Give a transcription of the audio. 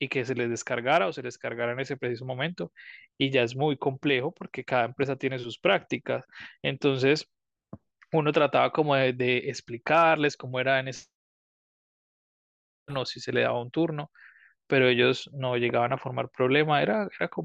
y que se les descargara o se les cargara en ese preciso momento. Y ya es muy complejo porque cada empresa tiene sus prácticas. Entonces uno trataba como de, de explicarles cómo era en este turno, si se le daba un turno, pero ellos no llegaban a formar problema, era, era